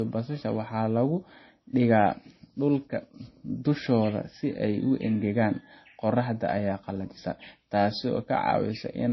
basalaha waxaa lagu dhigaa dhulka dushooda si ay u engegaan qoraxda ayaa qalajisa, taasoo ka caawisa in